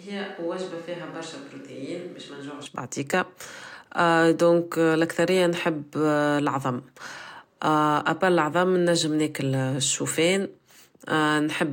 باهية ووجبة فيها برشا بروتيين باش منجوعش بعطيكا ااا دونك لأكثريا نحب العظام أبل العظام ننجم ناكل الشوفين نحب